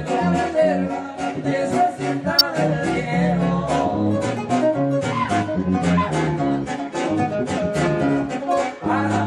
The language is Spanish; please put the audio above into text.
la yerba de se sienta viejo. Para